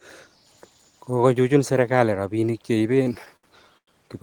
kiichuchuch serikalit robinik che iben